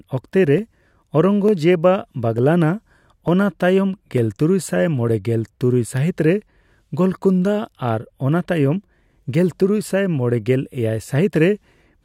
ᱚᱠᱛᱮ ᱨᱮ ᱳᱨᱚᱝᱜᱚᱡᱮᱵ ᱟᱜ ᱵᱟᱜᱞᱟᱱᱟ, ᱚᱱᱟ ᱛᱟᱭᱚᱢ ᱜᱮᱞᱛᱩᱨᱩᱭᱥᱟᱭ ᱢᱚᱲᱮᱜᱮᱞ ᱛᱩᱨᱩᱭ ᱥᱟᱦᱤᱛ ᱨᱮ ᱜᱳᱞᱠᱳᱱᱫᱟ ᱟᱨ ᱚᱱᱟ ᱛᱟᱭᱚᱢ ᱜᱮᱞᱛᱩᱨᱩᱭᱥᱟᱭ ᱢᱚᱲᱮᱜᱮᱞ ᱮᱭᱟᱭ ᱥᱟᱦᱤᱛᱨᱮ